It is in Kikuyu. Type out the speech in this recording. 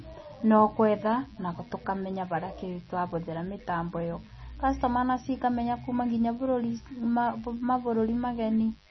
no gwetha na tũkamenya harĩa kĩrĩ twahũthĩra mĩtambo ĩyo. Customer nacio ikamenya nginya kuma mabũrũri mageni,